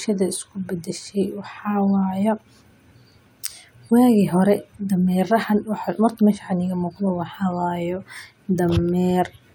bulshada isku bedeshe waxa waya ,wagi hore damerahan iyo waxan ,Mid ka mid ah isbeddelada ugu waaweyn